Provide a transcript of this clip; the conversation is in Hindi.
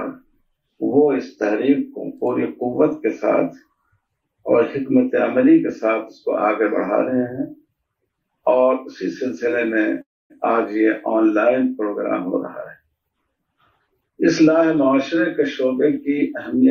वो इस तहरीर को पूरी कुत के साथ और हमत अमली के साथ उसको आगे बढ़ा रहे हैं और उसी सिलसिले में आज ये ऑनलाइन प्रोग्राम हो रहा है इस लाह माशरे के शोबे की